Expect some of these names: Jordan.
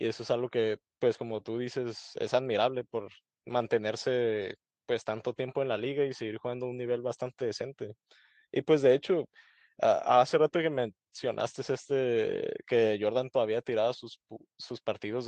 Y eso es algo que, pues como tú dices, es admirable por mantenerse pues tanto tiempo en la liga y seguir jugando a un nivel bastante decente. Y pues de hecho, a- hace rato que mencionaste este, que Jordan todavía tiraba sus, pu- sus partidos